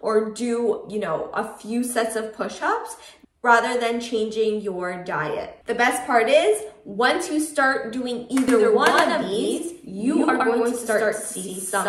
or do, you know, a few sets of push ups rather than changing your diet. The best part is once you start doing either one of these, you are going to start to see some